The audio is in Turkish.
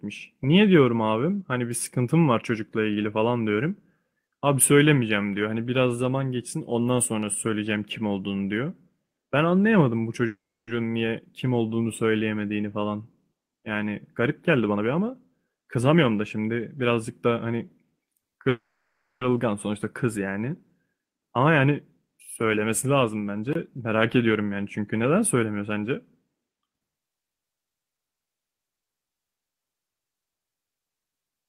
Niye diyorum abim? Hani bir sıkıntım var çocukla ilgili falan diyorum. Abi söylemeyeceğim diyor. Hani biraz zaman geçsin ondan sonra söyleyeceğim kim olduğunu diyor. Ben anlayamadım bu çocuğun niye kim olduğunu söyleyemediğini falan. Yani garip geldi bana bir ama kızamıyorum da şimdi birazcık da hani kırılgan sonuçta kız yani. Ama yani söylemesi lazım bence. Merak ediyorum yani çünkü neden söylemiyor sence?